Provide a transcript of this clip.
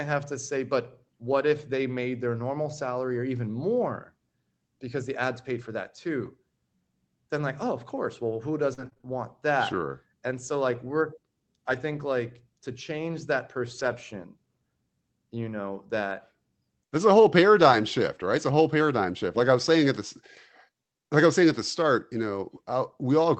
have to say, but what if they made their normal salary or even more? Because the ads paid for that too then like, oh, of course. Well, who doesn't want that? Sure. And so like we're I think like to change that perception, you know, that there's a whole paradigm shift, right? It's a whole paradigm shift. Like I was saying at this like I was saying at the start, you know, I, uh, we all